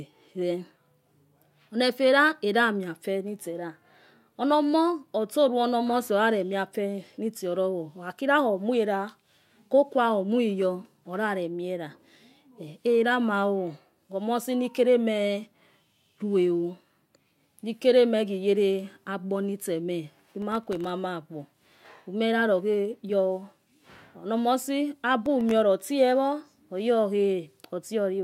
uwerere onefera eramie afenitena onomoh oto nenomosi oraremie afenisi rorowo okha kira okhakira omoi erah or omoi iyor orare miera eramaho womo binikere merue rikere megiyere agbo nitsehmeh makuemama agbo umie irara okheyor onomosi abumiori otiewo oyokhie otioriwo.